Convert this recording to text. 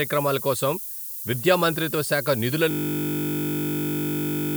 కార్యక్రమాల కోసం విద్యా మంత్రిత్వ శాఖ నిధులను